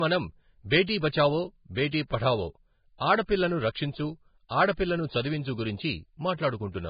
మనం బేటీ బచావో బేటీ పఢావో, ఆడపిల్లను రక్షించు ఆడపిల్లను చదివించు గురించి మాట్లాడుకొంటున్నాం.